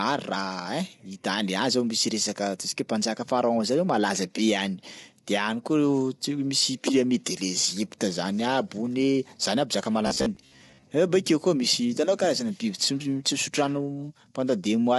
maro raha ein hita any. Any zao misy resaka ataontsika hoe mpanjaka Pharaon zay zao malaza be any de any koa ro ts- misy pyramide de l'Ã‰gypte zany aby hono e, any aby zaka malaza any. Abakeo koa misy hitanao karazana biby tsy mis- tsy misotro rano pendant deux mois